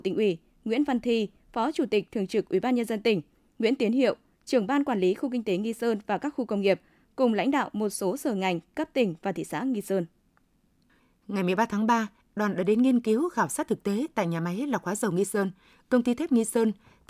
tỉnh ủy, Nguyễn Văn Thi, Phó Chủ tịch Thường trực Ủy ban nhân dân tỉnh, Nguyễn Tiến Hiệu, trưởng ban quản lý khu kinh tế Nghi Sơn và các khu công nghiệp cùng lãnh đạo một số sở ngành cấp tỉnh và thị xã Nghi Sơn. Ngày 13 tháng 3, đoàn đã đến nghiên cứu khảo sát thực tế tại nhà máy lọc hóa dầu Nghi Sơn, công ty thép Nghi Sơn,